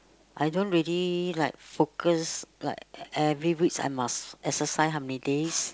I don't really like focus like every week I must exercise how many days